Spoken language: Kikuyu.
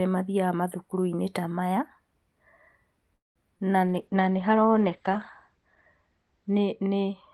nĩmathiaga mathukuru inĩ ta maya nanĩharoneka